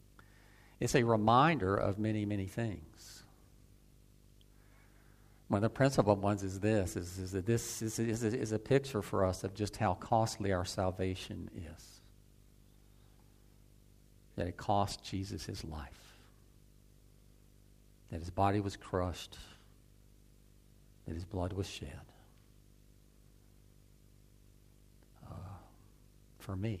It's a reminder of many, many things. One of the principal ones is this, is, is that this is, is, is a picture for us of just how costly our salvation is. That it cost Jesus his life. That his body was crushed. That his blood was shed. for me,